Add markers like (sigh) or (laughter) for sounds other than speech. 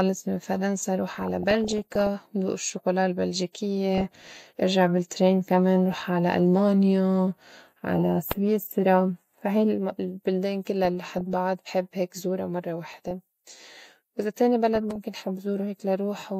خلّص من فرنسا روح على بلجيكا دوق الشّوكولا البلجيكيّة. ارجع بال train كمان روح على المانيا، على سويسرا. (noise) فا هاي ال- البلدان كلّا الّي حد بعض بحب هيك زورا مرّة وحدة. وإذا تاني بلد مُمكن حب زورو هيك لروح